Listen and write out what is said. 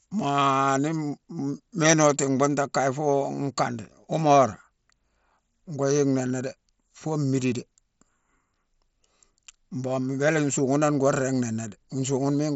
Maa ni m- m- ménoiti bhunta kaye foo nkandi, umu wora, ngo yéghine nanné dé. Foo mmidine dé. Mbon, mbéla nsuughune nane ngo ringi nhanné dé. Nsuughune, miine